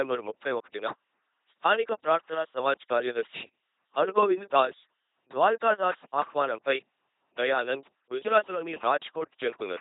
December ముప్పై ఒకటిన, స్థానిక ప్రార్థన సమాజ్ కార్యదర్శి హరగోవింద్ దాస్ ద్వారకాదాస్ ఆహ్వానంపై దయానంద్ గుజరాత్లోని రాజ్కోట్ చేరుకున్నారు.